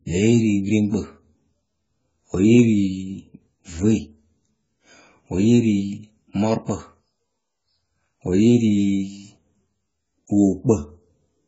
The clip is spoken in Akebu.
lǝ yée ri wǝrieŋkpǝ wǝ́ yée ri vwe wǝ́ yée ri mɔrʊkpǝ, wǝ́ yée ri wǝwookpǝ